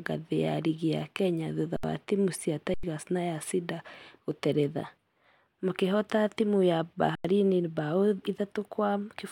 ngathi ya rigi ya kenya thutha wa timũ cia tigers na ya cider gũteretha , makehota timũ ya baharini bao ithatũ kwa